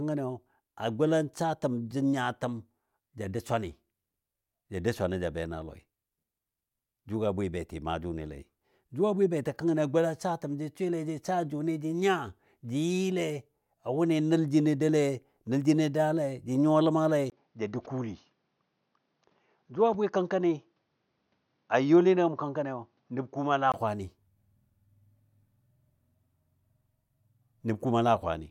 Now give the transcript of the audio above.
kəngkəni a gola saatəm jə nyatəm ja dou swani, ja dau swanɔ ja be nən a lɔi. Jʊ ga bwɨ beti maa jʊni le, jʊ a bwɨ beti kəngkəni a gola saatəm jə swɨle jə saa jʊni jə nya, jə yɨle a wʊni nəl jino daule, nəl jino daale jə nyuwa ləmale ja dau kuuli. Jʊ a bwɨ kəngkəni a youli ni gəm kəngkəniyo, nəb kuuma laa kwaani, nəb kuuma laa kwaani